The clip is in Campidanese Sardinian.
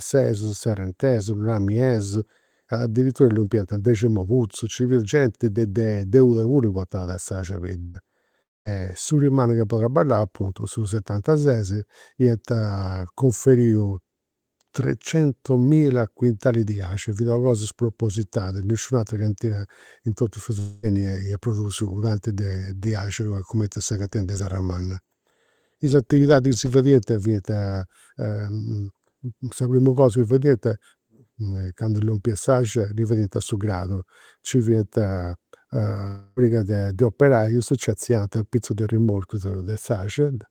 samassesus, serrentesus, nuraminesus, adiritura lompiant deximoputzu, nci fiat genti de de uda puru portat s'axia a bidda. Su prim'annu chi apu traballau, apuntu su setantases, iant conferiu trexentumilla quintalis di axia, fiat una cosa spropositada, nisciunus atera cantina in totu sa Sardigna iat produsiu u' tanti de de axia cumenti a sa cantina de Serramanna. Is atividadis chi si fadiant fiant sa primu cosa chi fadiant, candu lompiat s'axia, ddi fadiant su gradu. Nci fiant una pariga de de operaius nci arziant apizus de rimorchius de s'axia